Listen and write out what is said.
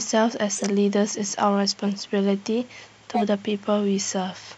ourselves as leaders is our responsibility to the people we serve